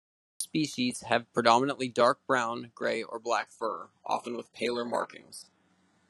species have predominantly dark brown, grey, or black fur, often with paler markings.